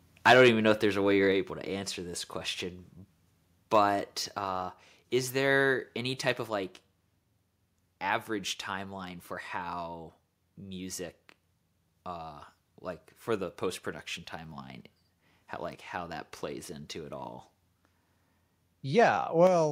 I don't even know if there's a way you're able to answer this question, but uh, is there any type of like average timeline for how music, uh, like for the post production timeline, how, like how that plays into it all? Yeah, well,